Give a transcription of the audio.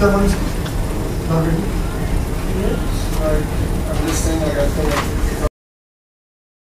that what is Not really? Yes. Like, I'm just saying, like, I think rules